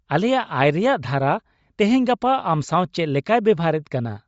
ᱟᱞᱮᱭᱟᱜ ᱟᱭ ᱨᱮᱭᱟᱜ ᱫᱷᱟᱨᱟ ᱛᱮᱦᱮᱧᱼᱜᱟᱯᱟ ᱟᱢ ᱥᱟᱶ ᱪᱮᱫ ᱞᱮᱠᱟᱭ ᱵᱮᱣᱦᱟᱨᱮᱫ ᱠᱟᱱᱟ ?